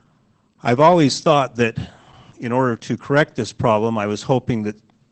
I've always thought that in order to correct this problem, I was hoping that